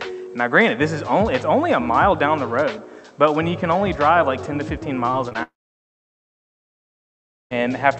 now granted, this is only it's only a mile down the road, but when you can only drive like 10 to 15 miles an and have to